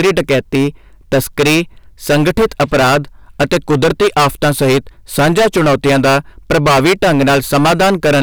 ਡਕੈਤੀ, ਤਸਕਰੀ, ਸੰਗਠਿਤ ਅਪਰਾਧ ਅਤੇ ਕੁਦਰਤੀ ਆਫ਼ਤਾਂ ਸਹਿਤ ਸਾਂਝਾ ਚੁਣੌਤੀਆਂ ਦਾ ਪ੍ਰਭਾਵੀ ਢੰਗ ਨਾਲ ਸਮਾਧਾਨ ਕਰਨ